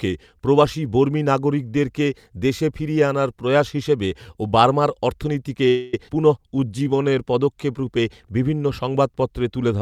প্রবাসী বর্মী নাগরিকদেরকে দেশে ফিরিয়ে আনার প্রয়াস হিসেবে ও বার্মার অর্থনীতিকে পুণঃউজ্জীবনের পদক্ষেপ রূপে বিভিন্ন সংবাদপত্রে তুলে